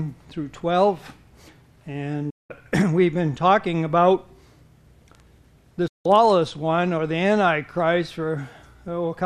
through 12. And we've been talking about this lawless one or the Antichrist for oh, a